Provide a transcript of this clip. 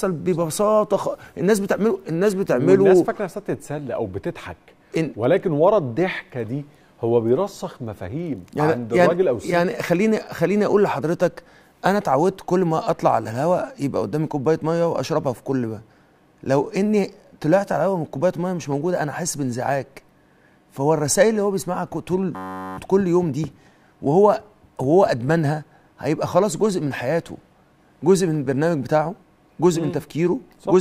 ببساطه خ... الناس بتعمله الناس بتعمله الناس فاكره نفسها بتتسلى او بتضحك إن... ولكن ورا الضحكه دي هو بيرسخ مفاهيم يعني عند يعني الراجل او الست يعني خليني خليني اقول لحضرتك انا اتعودت كل ما اطلع على الهواء يبقى قدامي كوبايه ميه واشربها في كل بقى لو اني طلعت على الهواء من كوبايه ميه مش موجوده انا حاسس بانزعاج فهو الرسائل اللي هو بيسمعها طول كل يوم دي وهو وهو ادمنها هيبقى خلاص جزء من حياته جزء من البرنامج بتاعه جزء من تفكيره صح.